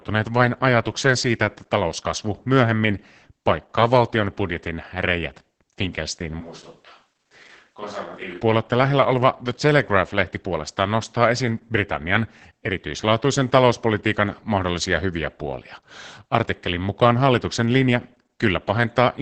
vain ajatukseen siitä, että talouskasvu myöhemmin paikkaa valtion budjetin reijät, Finkelstein muistuttaa. Konservatiivipuoletta lähellä oleva The Telegraph-lehti puolestaan nostaa esiin Britannian erityislaatuisen talouspolitiikan mahdollisia hyviä puolia. Artikkelin mukaan hallituksen linja kyllä pahentaa